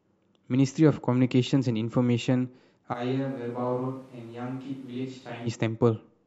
Ministry of Communications and Information Ayer Merbau Road and Yan Kit Village Chinese Temple